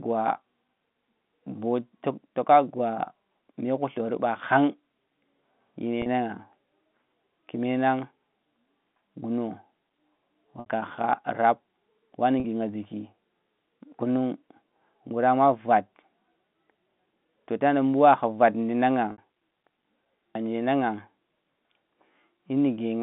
gwa bo tok- toka gwa me Khulori ɓa Khang dyine nang ngang kume nang guno, waka kha rab, wa nuge nga zuki kunung, ngura ma vat, to tana mbu wa kha vat ndu nang ngang, ganje nang. Ngang dyi nu̱ge